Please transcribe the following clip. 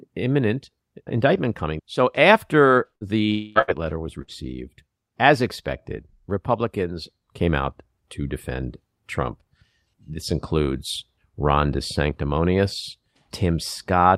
imminent indictment coming. So after the target letter was received, as expected, Republicans came out to defend Trump. This includes Ron DeSanctimonious, Tim Scott,